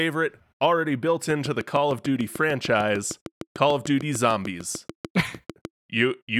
favorite already built into the Call of Duty franchise, Call of Duty Zombies. you you